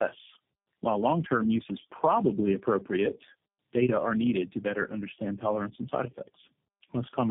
less. While long term use is probably appropriate, data are needed to better understand tolerance and side effects. Most common